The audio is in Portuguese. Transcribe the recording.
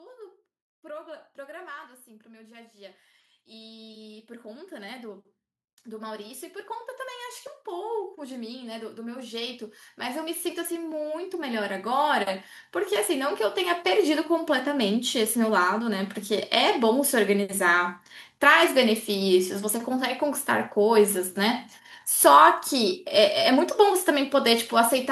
tudo progra- programado, assim, pro meu dia a dia. E por conta, né, do do Maurício e por conta também, acho que um pouco de mim, né, do, do meu jeito, mas eu me sinto assim muito melhor agora, porque assim, não que eu tenha perdido completamente esse meu lado, né, porque é bom se organizar, traz benefícios, você consegue conquistar coisas, né? Só que é, é muito bom você também poder, tipo, aceitar